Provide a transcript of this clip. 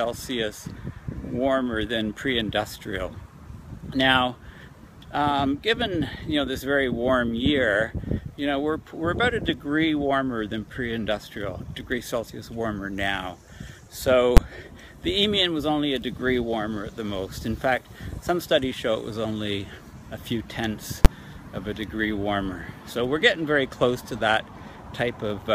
Celsius warmer than pre-industrial. Now, um, given you know this very warm year, you know we're we're about a degree warmer than pre-industrial, degree Celsius warmer now. So the Eemian was only a degree warmer at the most. In fact, some studies show it was only a few tenths of a degree warmer. So we're getting very close to that type of